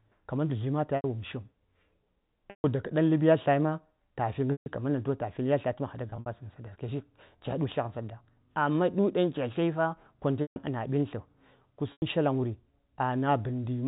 kaman ɗaŋ kutuŋ dlyi ma ataya wumshi həŋ toh daka ɗan ləb ya tlaima ta fi ghəshi kamamɗaŋ kutuŋ ɗaŋ kutuŋ ta həŋ taman haɗa gam wasəŋyi kaman tushi ciya ɗu: tlyaghən amma ɗuyi ɗan ca tlyayi fa nə konte ɗaŋ ai na: ɓintləkusaŋ shalaŋ a na: bəndəi